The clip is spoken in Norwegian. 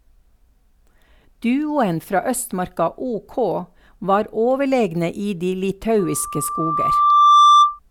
Duoen fra Østmarka OK var overlegne i de litauiske skoger.